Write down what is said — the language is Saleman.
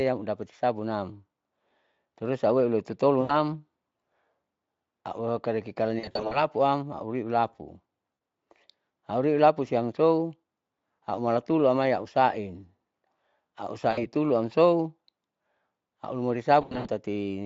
dapati sabunam toulusa auwe lotu tolunam au kereke kalinia malapu am auri ulapu auri ulapu siam sou aumala tulu amai sa in ausaitu am sou aulumori sabunam tati